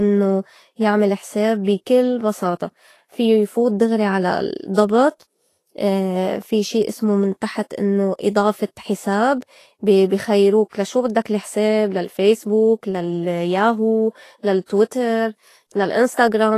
إنّو يعمل حساب بي كل بساطة. فيو يفوت دغري على الضّبط، في شي اسموا من تحت إنّو إضافة حساب بي- بي خيروك لا شو بدّك الحساب للفايسبوك، للياهو، للتويتر، للإنستغرام،